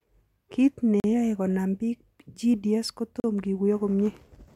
Kit neoyoe konam pik GDS Kotom kiguyo komie.